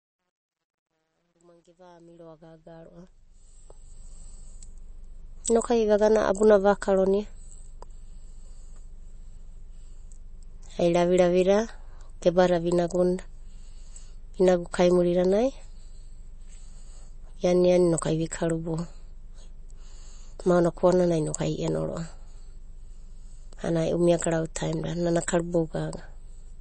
bounanai a'anana rumana geva miroa gaga ro'ava. Inokai vagana abuna vakarona ai raviravida gebada vinagunda, vinagu kaimurinanai vianiani inokai vi karubou. Maona kuananai inokai ie'noroa a'ana e'u mia garauda taimdada.